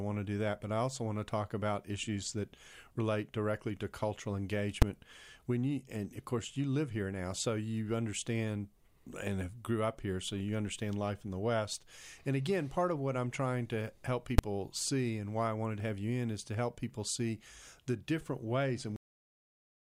want to do that, but I also want to talk about issues that relate directly to cultural engagement. When you, and of course, you live here now, so you understand and have grew up here, so you understand life in the West. And again, part of what I'm trying to help people see and why I wanted to have you in is to help people see the different ways in happen.